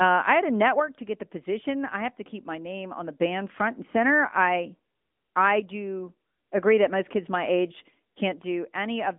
Uh, I had a network to get the position. I have to keep my name on the band front and center. I, I do agree that most kids my age can't do any of